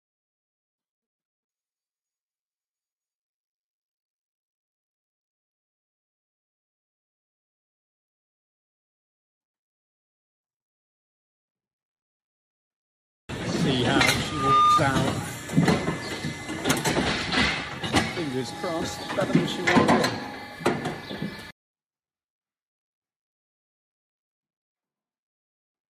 see how she walks out. Fingers crossed, better than she walked in.